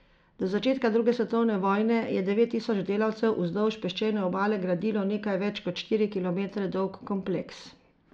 Do začetka druge svetovne vojne je devet tisoč delavcev vzdolž peščene obale gradilo nekaj več kot štiri kilometre dolg kompleks.